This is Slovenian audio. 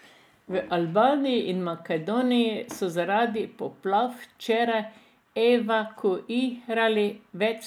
V Albaniji in Makedoniji so zaradi poplav včeraj evakuirali več